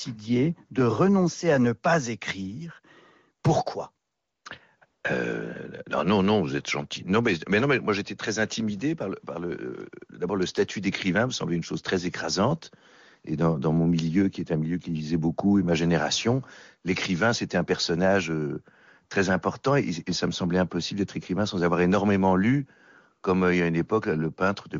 décidiez de renoncer à ne pas écrire. Pourquoi euh, non, non, non, vous êtes gentil. Non, mais, non, mais moi j'étais très intimidé par le, euh, d'abord le statut d'écrivain me semblait une chose très écrasante. Et dans, mon milieu, qui est un milieu qui lisait beaucoup, et ma génération, l'écrivain c'était un personnage euh, très important, et, ça me semblait impossible d'être écrivain sans avoir énormément lu comme euh, il y a une époque, le peintre devait